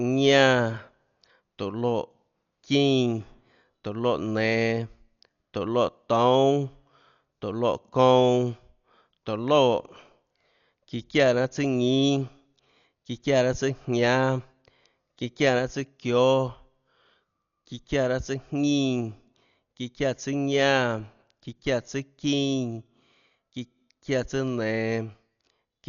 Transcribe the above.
ñánã, tóå loè çínã, tóå loè nenå. tóå loè toúnâ. tóå loè kounã. tóå loè, çíã çiáã raâ tsùâ ñínâ, çiáã raâ tsùâjñánâ, çíã çiáã raâ tsùâ çióâ, çíã çiáã raâ tsùâ jñínã, çíã çiáã tsùâ ñánã, çíã çiáã tsùâ çínã, çíã çiáã tsùâ nenå, çíã